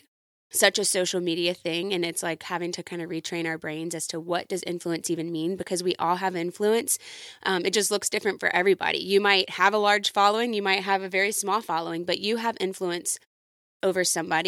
such a social media thing and it's like having to kind of retrain our brains as to what does influence even mean because we all have influence um, it just looks different for everybody you might have a large following you might have a very small following but you have influence over somebody